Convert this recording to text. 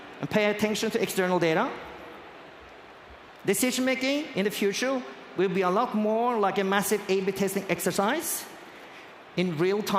and pay attention to external data. Decision making in the future will be a lot more like a massive A-B testing exercise in real